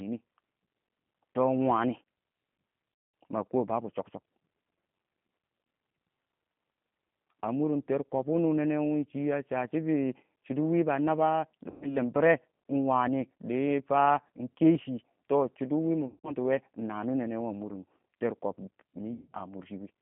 nɪn tɔ ingwani ma kɔɔ babu shokshok a mʊrrʊn t5r kɔb wuni nɛ wɔ win shɪ a sha shɪ be shɪ do wɪɪn ba naba limbirre iɪng wani dɪ ingfaa inkeshi, to shido wi mi to we ingnan nɛ wɔ a mʊrrʊn tər kɔb mɪ a mʊrshi wɛ mɪ